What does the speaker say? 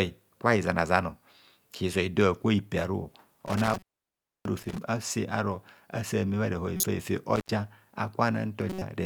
kubho hizanazan, bhu zoi dor aka hipe aru ase aro asa ame bharehor efehefe oja akana ntoja